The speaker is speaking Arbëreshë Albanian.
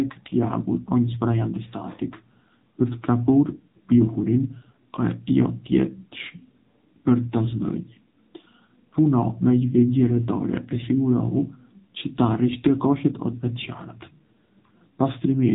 leckë të lagur o një spraj antistatik për të kapur pluhurin e jo thjesht për ta zhvunj. Puno me lëvizje rrethore e sigurohu që të arrish te qoshet e të çarat. Pastrimi